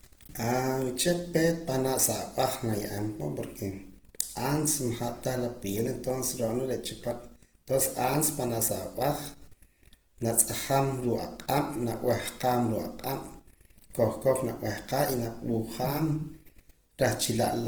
uche' peet panaa sa ab'aj na ye'em pa porque antes majaa tah la pila entonces ro'na re' chi paam etonces antes panaa sa ab'aj na tza'jam ruu' aq'aab' na b'ahqaam ru aq'aab' kow kow na b'ahqaam y na b'ahjaam reh chi la la